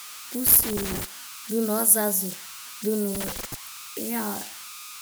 pʋsʋ dʋnʋ ɔzazʋ dʋnʋ enyuya